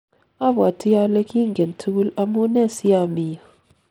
abwatii ale kingentugul amune siomii yu.